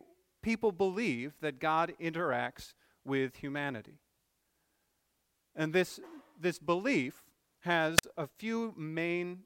people believe that God interacts with humanity. And this, this belief has a few main